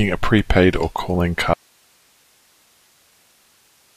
a prepaid or calling card